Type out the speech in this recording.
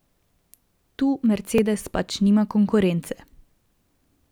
Tu Mercedes pač nima konkurence.